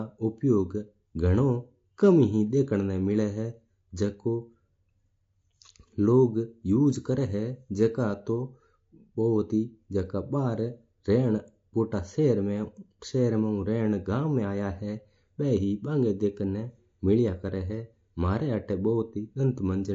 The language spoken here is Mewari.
अलग-अलग